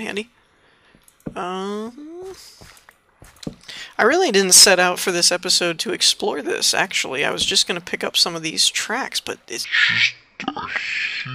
handy. Um, I really didn't set out for this episode to explore this, actually. I was just going to pick up some of these tracks, but it's just a